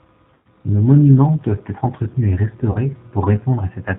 Nos monuments doivent être entretenus et restaurés pour répondre à cette